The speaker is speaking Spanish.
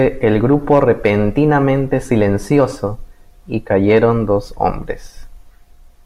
el grupo repentinamente silencioso, y cayeron dos hombres.